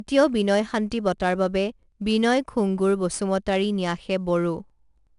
তৃতীয় বিনয় শান্তি বঁটাৰ বাবে বিনয় খুংগুৰ বসুমতাৰী ন্যাসে বড়ো